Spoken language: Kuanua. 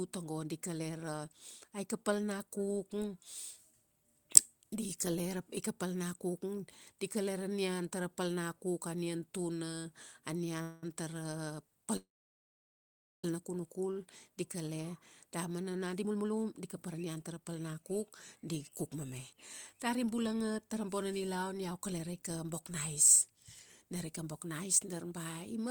tago di kale ra, aika pal na kuk, di kale ra aika palna kuk, di kale ra nian tara pal na kuk, a nian tuna, a nian tara pal na kunukul, di kale, damana ona di mulmulum, di kapa ra nian tara pal nakuk, di kuk mame. Dari bulanga tara bona nilaun iau kale raika bok na ice. Na raika bok na ice dari ba i